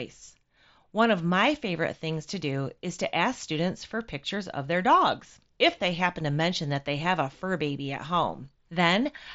voice. One of my favorite things to do is to ask students for pictures of their dogs, if they happen to mention that they have a fur baby at home. Then